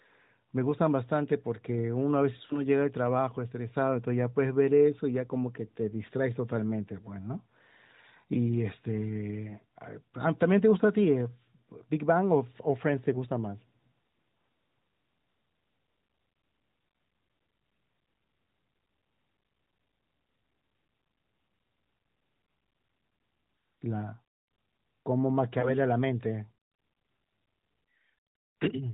Me gustan bastante porque uno a veces llega al trabajo estresado, entonces ya puedes ver eso y ya como que te distraes totalmente, pues, ¿no? Y este, ah, ¿también te gusta a ti eh, Big Bang o, o Friends te gusta más? La, cómo maquiavela la mente.